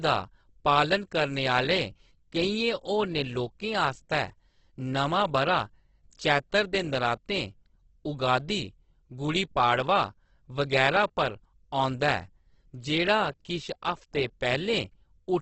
दा पालन करने आह्‌‌‌ले केइयें होरने लोकें आस्तै, नमां बʼरा चेत्तर दे नरातें, उगादि, गुड़ी पाड़वा बगैरा पर औंदा ऐ, जेह्‌‌ड़ा किश हफ्ते पैह्‌‌‌लें